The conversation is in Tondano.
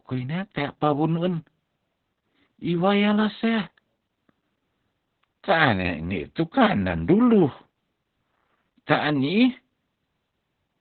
pukui nea tea pawunuen iwayah lasea tean nea nde tuka nandulu taan niih